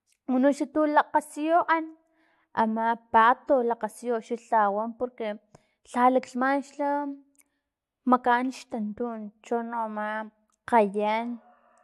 uno xa tu lakgasiyu an ama pato lakgasiyu xa tlawan porque lha laklhman xla makaan xtantun cho no ama kgayan